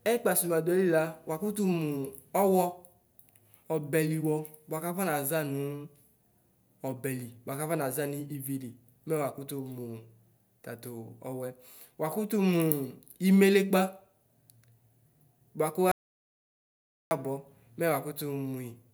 ɛkpa sʋ nadʋ ayɩlɩ ma wakʋtʋ mʋ ɔwɔ ɔbɛlɩwɔ bʋakafɔ naʒa nʋ ɔbɛlɩ bʋakafɔ naʒa nʋ ivili mɛ wakʋtʋ mʋ tatʋ ɔwɛ wakʋtʋ mʋ ɩmelekpa bʋakʋ sɔxɔdabɔ mɛ wakʋtʋ mui